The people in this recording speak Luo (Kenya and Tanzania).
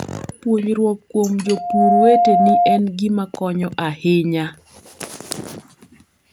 Puonjruok kuom jopur weteni en gima konyo ahinya.